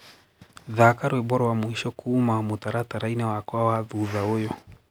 thaka rwĩmbo rwa mwĩsho kũũma mũtarataraĩnĩ wakwa wa thũtha ũyũ